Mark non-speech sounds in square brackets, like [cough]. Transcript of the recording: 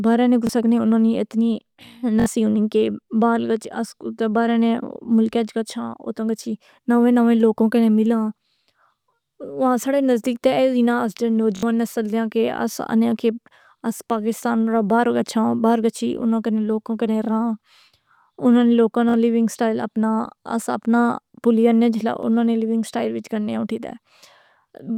باہرا نے گسکنے انہاں نی اتنی نہ سی ہونی کہ [unintelligible] باراں نے ملکاں اچ گچھاں اتوں گچھیں نوے نوے لوکوں کے ملاں، وہاں ساڑے نزدیک تے ایسی نا آسٹ نوجوان نسل دیاں کہ آس آنے آں کہ اس پاکستان مڑا باہر گچھاں، باہر گچھیں اناں کنے لوکوں کنے راں۔ اناں نے لوکاں نہ لیوینگ سٹائل اپنا، آس اپنا پولی اننے جسلے اوناں نے لیوینگ سٹائل وچ گنّے آں اُٹھی تہ۔